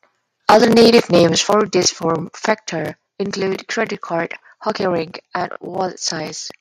Alternative names for this form factor include "credit card," "hockey rink," and "wallet-size".